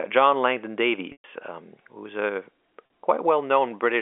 John Langdon Davies, um, who's a quite well known British